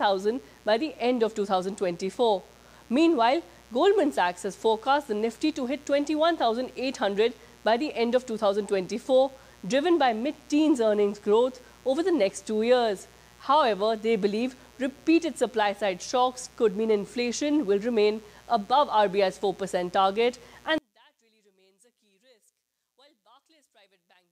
by the end of 2024. Meanwhile, Goldman Sachs has forecast the Nifty to hit 21,800 by the end of 2024, driven by mid teens earnings growth over the next two years. However, they believe repeated supply side shocks could mean inflation will remain above RBI's 4% target, and that really remains a key risk. While Barclays Private Bank